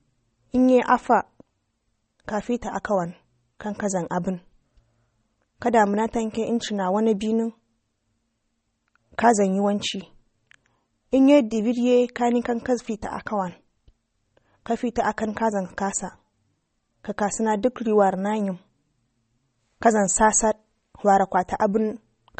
lnye afa kafita akawan kan dlam aɓun ka duma tamke inci na wana be nen kadlam yuwanci inye divɘd ye kani kanka fiti aka kan ka dlam kasa kasena dik riwara na yam ka dlam sasad wara kwata